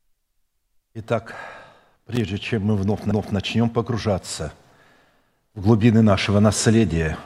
Итак, прежде чем мы вновь начнем погружаться в глубины нашего наследия,